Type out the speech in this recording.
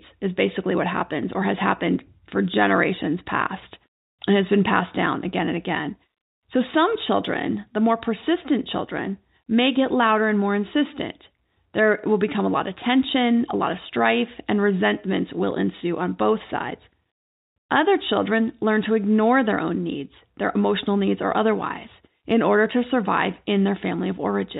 is basically what happens or has happened for generations past and has been passed down again and again. So some children, the more persistent children, may get louder and more insistent. There will become a lot of tension, a lot of strife, and resentments will ensue on both sides. Other children learn to ignore their own needs, their emotional needs or otherwise, in order to survive in their family of origin.